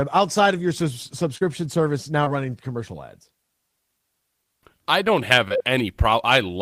Am outside of your su- subscription service now running commercial ads? I don't have any problem. I love